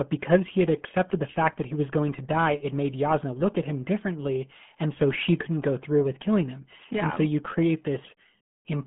but because he had accepted the fact that he was going to die it made jasnah look at him differently and so she couldn't go through with killing him yeah. and so you create this